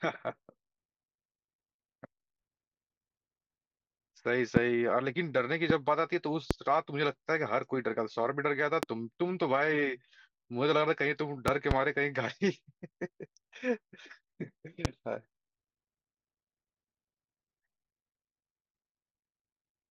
सही सही और लेकिन डरने की जब बात आती है तो उस रात मुझे लगता है कि हर कोई डर गया था सौरभ भी डर गया था तुम तुम तो भाई मुझे लग रहा था कहीं तुम डर के मारे कहीं गाड़ी